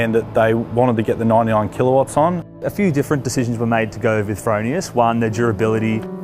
end that they wanted to get the 99 kilowatts on. A few different decisions were made to go with Fronius. One, their durability